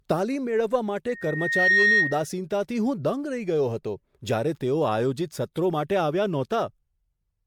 તાલીમ મેળવવા માટે કર્મચારીઓની ઉદાસીનતાથી હું દંગ રહી ગયો હતો જ્યારે તેઓ આયોજિત સત્રો માટે આવ્યા નહોતા.